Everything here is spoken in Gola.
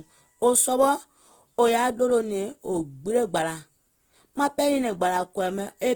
wo sɔɓɔ ò yaà ɗolònɛ̀ŋ wò gbile gbàlà, maŋ pɛɛ nyɛ̀nɛ̀ŋ gbàlàkɔ̀ì mɛ̀ e